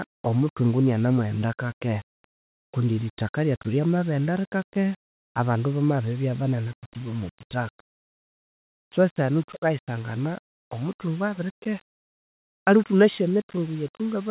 omuthungu inanimughenda akakeha. Kundi erithaka lyethu ryamabirighenda likakeha abandu bamabiri banene kutsi omwa kithaka so seheno thukayisangana omuthungu abirikeha aliwe thunasi emithungu yethu